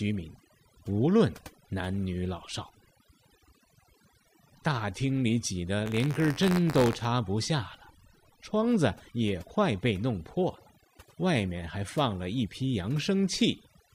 居民，无论男女老少。大厅里挤得连根针都插不下了，窗子也快被弄破了。外面还放了一批扬声器，